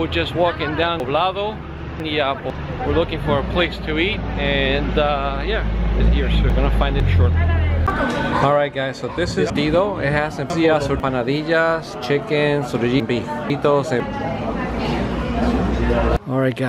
just walking down the uh, Poblado. We're looking for a place to eat and uh, yeah, gonna find it here so short. Alright guys, so this is the uh, It has empanadillas, chicken, sorullitos, and beef. Alright